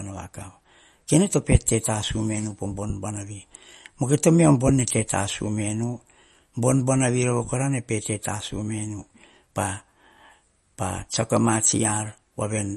vakau. Kene to pe te tasu menu po bon buanavi mukai to mio bo nene tetasu menu, pa tsiako a ma tsi arom.